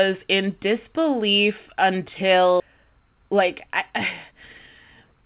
in disbelief until like I,